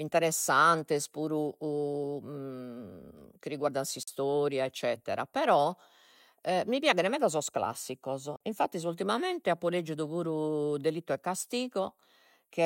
interessantes puru chi rigualden s'istoria eccetera, però mi piaghen meda sos classicos, infattis ultimamente apo leggidu puru delitto e castigo chi